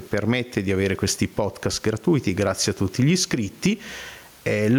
permette di avere questi podcast gratuiti, grazie a tutti gli iscritti. Eh,